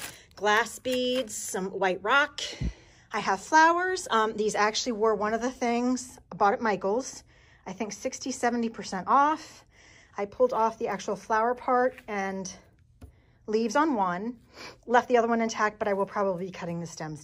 glass beads, some white rock. I have flowers. Um, these actually were one of the things I bought at Michael's. I think 60, 70% off. I pulled off the actual flower part and leaves on one, left the other one intact, but I will probably be cutting the stems